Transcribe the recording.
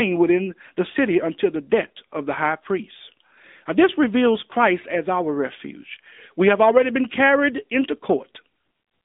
within the city until the death of the high priest. Now, this reveals Christ as our refuge. We have already been carried into court